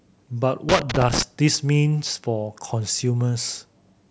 but what does this means for consumers